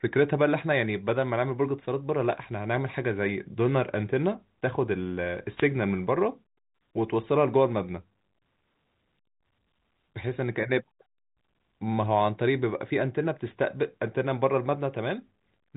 بقى اللي احنا يعني بدل ما نعمل برج اتصالات بره لا احنا هنعمل حاجة زي دونر انتنة تاخد ال... السيجنال من بره وتوصلها لجوه المبنى بحيث ان كأن ما هو عن طريق بيبقى في انتنة بتستقبل انتنة من بره المبنى تمام